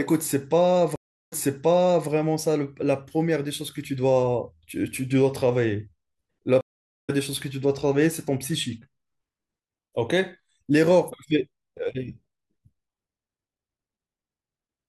écoute, c'est pas vraiment ça le- la première des choses que tu dois, tu, tu dois travailler. La des choses que tu dois travailler, c'est ton psychique. OK? L'erreur que fait- euh,